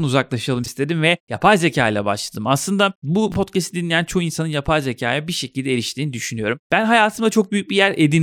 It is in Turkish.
uzaklaşalım istedim ve yapay zeka ile başladım. Aslında bu podcast'i dinleyen çoğu insanın yapay zekaya bir şekilde eriştiğini düşünüyorum. Ben hayatımda çok büyük bir yer